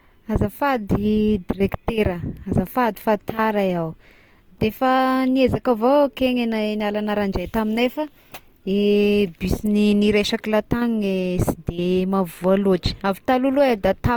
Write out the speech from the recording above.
azafady direktera ah, azafady fa tara iaho defa niezaka avao aho keny nahay niala naranandray tamignay fa eh bus niraisako lah tagny sy de mahavoa loatra, avy taloloha ay da